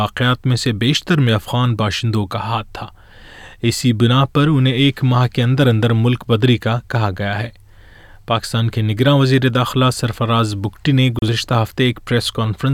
واقعات میں سے بیشتر میں افغان باشندوں کا ہاتھ تھا اسی بنا پر انہیں ایک ماہ کے اندر اندر ملک بدری کا کہا گیا ہے پاکستان کے نگراں وزیر داخلہ سرفراز بکٹی نے گزشتہ ہفتے ایک پریس کانفرنس